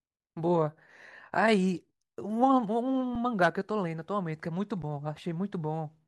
Boa. Aí, um, um mangá que eu tô lendo atualmente, que é muito bom, achei muito bom,